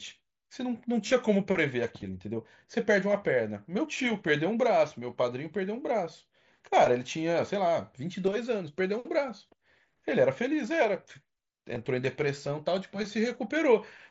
Você não, não tinha como prever aquilo, entendeu? Você perde uma perna. Meu tio perdeu um braço, meu padrinho perdeu um braço. Cara, ele tinha, sei lá, 22 anos, perdeu um braço. Ele era feliz, era. Entrou em depressão, e tal, depois se recuperou.